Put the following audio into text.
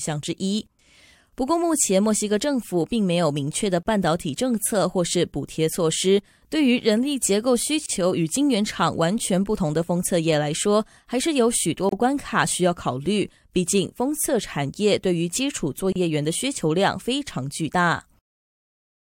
项之一。不过，目前墨西哥政府并没有明确的半导体政策或是补贴措施。对于人力结构需求与晶圆厂完全不同的封测业来说，还是有许多关卡需要考虑。毕竟，封测产业对于基础作业员的需求量非常巨大。